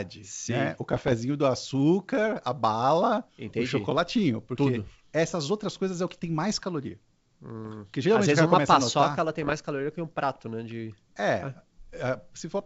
Sim. Né? O cafezinho do açúcar, a bala, Entendi. o chocolatinho. Porque tudo. essas outras coisas é o que tem mais caloria. Hum. Porque geralmente Às vezes uma paçoca notar... ela tem mais caloria que um prato, né? De... É. Ah. É, se for a